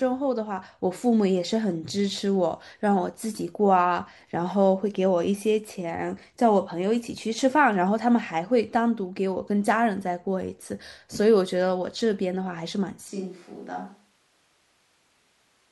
中后的话，我父母也是很支持我，让我自己过啊，然后会给我一些钱，叫我朋友一起去吃饭，然后他们还会单独给我跟家人再过一次，所以我觉得我这边的话还是蛮幸福的，